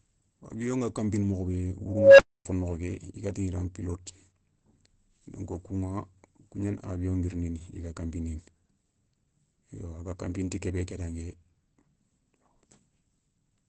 Abio nga kanpini mokho bé wourou fo nokho ké i ga tinida pilote, donk kouηa kougnana abio ngirindini i ga kanpindini. yo a ga kanpini ti kébé kentanké.